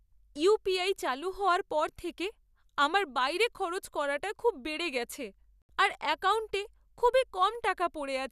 UPI চালু হওয়ার পর থেকে আমার বাইরে খরচ করাটা খুব বেড়ে গেছে আর অ্যাকাউন্টে খুবই কম টাকা পড়ে